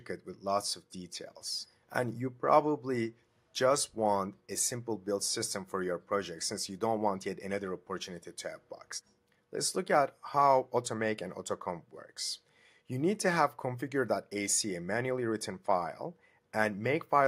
with lots of details. And you probably just want a simple build system for your project since you don't want yet another opportunity to have bugs. Let's look at how Automake and AutoConf works. You need to have configure.ac, a manually written file, and